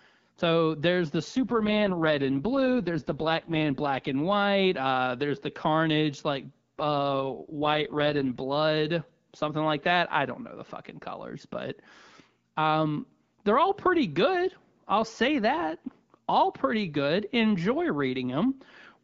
So there's the Superman red and blue. There's the Black Man black and white. Uh, there's the Carnage like uh, white, red, and blood, something like that. I don't know the fucking colors, but um, they're all pretty good. I'll say that. All pretty good. Enjoy reading them.